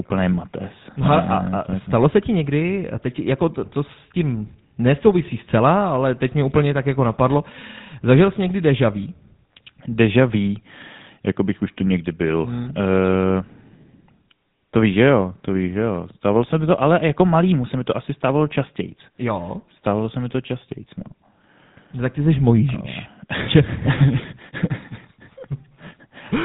úplný mates. No a, ne, a, a stalo se ti někdy, a teď jako to, to s tím nesouvisí zcela, ale teď mě úplně tak jako napadlo, zažil jsi někdy Deja vu, jako bych už tu někdy byl. Hmm. Uh, to víš, že jo, to víš, že jo. Stávalo se mi to, ale jako malýmu se mi to asi stávalo častějc. Jo. Stávalo se mi to častějc, no. no tak ty jsi Mojžíš. Ale...